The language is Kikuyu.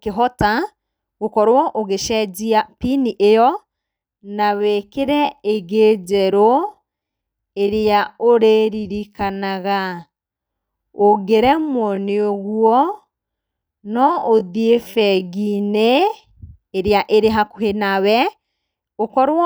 ũkĩhota gũkorwo ũgĩcenjia PIN ĩyo, na wĩkĩre ĩngĩ njerũ, ĩrĩa ũrĩririkanaga. Ũngĩremwo nĩ ũguo, no ũthiĩ bengi-inĩ ĩrĩa ĩrĩ hakuhĩ nawe, ũkorwo